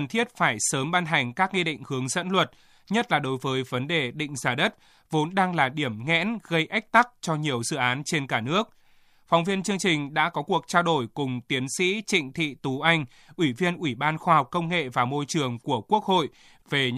thiết phải sớm ban hành các nghị định hướng dẫn luật, nhất là đối với vấn đề định giá đất, vốn đang là điểm nghẽn gây ách tắc cho nhiều dự án trên cả nước. Phóng viên chương trình đã có cuộc trao đổi cùng tiến sĩ Trịnh Thị Tú Anh, Ủy viên Ủy ban Khoa học Công nghệ và Môi trường của Quốc hội về